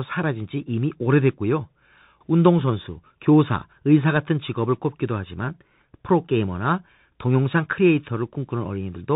사라진 지 이미 오래됐고요. 운동선수, 교사, 의사 같은 직업을 꼽기도 하지만 프로게이머나 동영상 크리에이터를 꿈꾸는 어린이들도